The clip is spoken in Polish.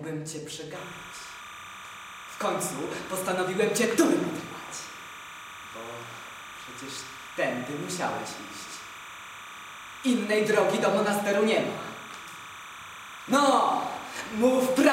cię przegapić. W końcu postanowiłem cię tu wypatrywać. Bo przecież tędy musiałeś iść. Innej drogi do monasteru nie ma. No! Mów pr